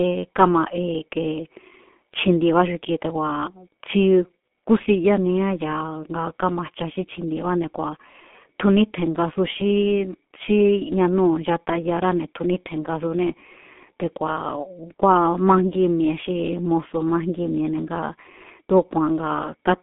káma'e ike chjindiebá xi ki te̱ku̱a̱, xi kúsin yánia ya̱a kámajcha xí chjindiebáne̱, kua̱ tjunítje̱ngasu xí yanúu̱ nchata yaráne̱, tjunítje̱ngasunée̱ te̱ku̱a̱ ngua̱ majngi mi̱e̱ xi moso̱ majngi mi̱e̱ne̱ nga tu̱úku̱a̱n nga